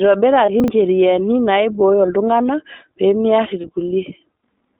Eitobiraki ncheriani naiboyoo iltung'ana pemear ilkulie